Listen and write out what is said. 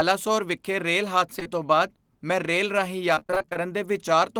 ਬਾਲਾਸੋਰ ਵਿਖੇ ਰੇਲ ਹਾਦਸੇ ਤੋਂ ਬਾਅਦ, ਮੈਂ ਰੇਲ ਰਾਹੀਂ ਯਾਤਰਾ ਕਰਨ ਦੇ ਵਿਚਾਰ ਤੋਂ